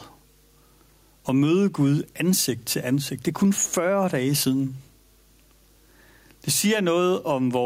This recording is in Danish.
og møde Gud ansigt til ansigt. Det er kun 40 dage siden. Det siger noget om